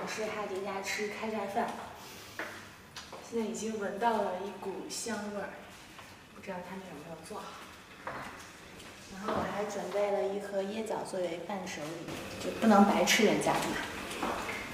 事哈迪家吃开斋饭，现在已经闻到了一股香味儿，不知道他们有没有做好。然后我还准备了一盒椰枣作为伴手礼，就不能白吃人家的嘛。